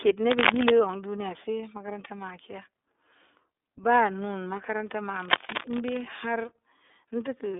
ket nibi yelu wun duniya si makaratna ma'a k'e'a bə nun makaranta məb si ən bi har nda kə